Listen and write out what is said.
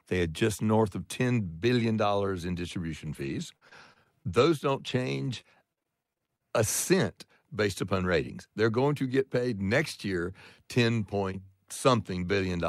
they had just north of $10 billion in distribution fees. Those don't change a cent based upon ratings. They're going to get paid next year 10 point something billion